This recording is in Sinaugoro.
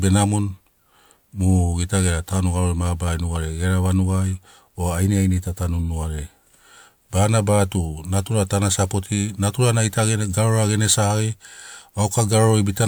be namoni mo gera tanu garori mabarari nugariai gera vanugai o ainai ainai ta tanuni nugariai barana bara tu natura tana sapotiri natura gita gene garora gene segagiri gauka garori bitana